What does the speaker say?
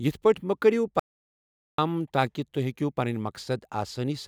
یتھی پٲٹھۍ مہ کٔرٮ۪و کم تاکہ توہۍ ہٮ۪کو پَنٕنۍ مَقصَد آسٲنی